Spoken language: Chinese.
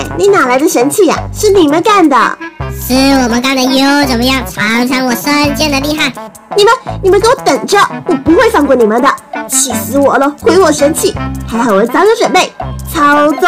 你哪来的神器呀？是你们干的。是我们干的，又怎么样？尝尝我孙坚的厉害！你们，你们给我等着，我不会放过你们的！气死我了，毁我神器！还好我早有准备，操